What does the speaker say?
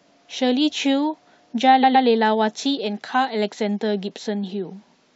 Shirley Chew Jah Lelawati and Carl Alexander Gibson Hill